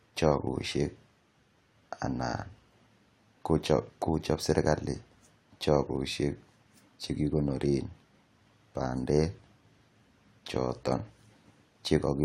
chogoshek anan kochop serkalit chogoseik che kikonoren bandek choton che